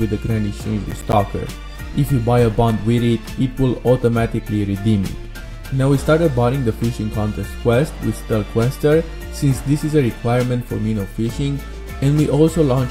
with the Grand Exchange Stocker. If you buy a bond with it, it will automatically redeem it. Now we started buying the fishing contest quest with Telquester, since this is a requirement for Minnow Fishing and we also launched